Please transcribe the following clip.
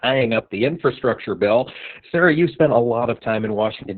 tying up the infrastructure bill. Sara, you've spent a lot of time in Washington,